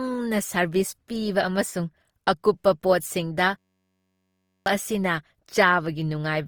ꯆꯪꯅ ꯁꯔꯕꯤꯁ ꯄꯤꯕ ꯑꯃꯁꯨꯡ ꯑꯀꯨꯞꯄ ꯄꯣꯠꯁꯤꯡꯗ ꯑꯁꯤꯅ ꯆꯥꯕꯒꯤ ꯅꯨꯡꯉꯥꯏꯕ